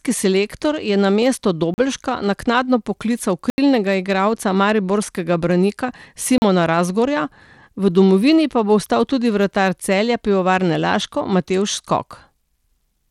selektor je namesto Dobelška naknadno poklical krilnega igralca mariborskega Branika Simona Razgorja, v domovini pa bo ostal tudi vratar Celja Pivovarne Laško Matevž Skok.